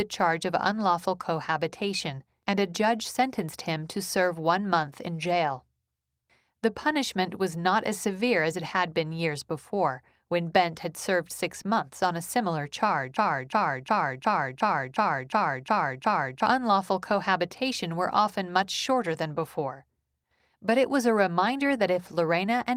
charge of unlawful cohabitation, and a judge sentenced him to serve one month in jail. The punishment was not as severe as it had been years before, when Bent had served six months on a similar charge. unlawful cohabitation were often much shorter than before but it was a reminder that if Lorena and